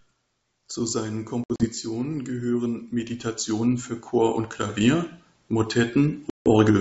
Zu seinen Kompositionen gehören Meditationen für Chor und Klavier, Motetten